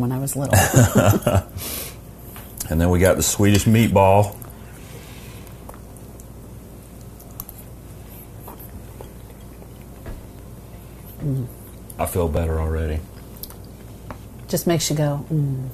when I was little. and then we got the Swedish meatball. feel better already. Just makes you go. Mm.